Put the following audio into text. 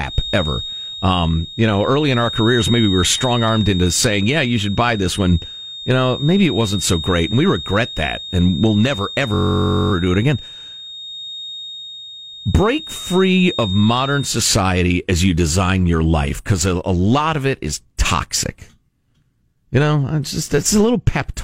ever. Um, you know, early in our careers, maybe we were strong armed into saying, yeah, you should buy this when you know, maybe it wasn't so great and we regret that and we'll never ever do it again. Break free of modern society as you design your life because a, a, lot of it is toxic. You know, it's just, that's a little pep